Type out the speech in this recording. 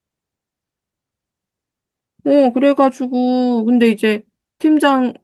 어, 그래가지고, 근데 이제 팀장한테